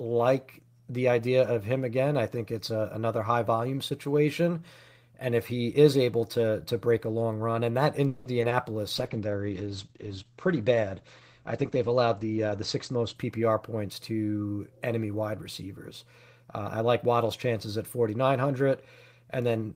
like the idea of him again. I think it's a, uh, another high volume situation. And if he is able to to break a long run, and that Indianapolis secondary is is pretty bad, I think they've allowed the uh, the sixth most PPR points to enemy wide receivers. Uh, I like Waddle's chances at 4,900, and then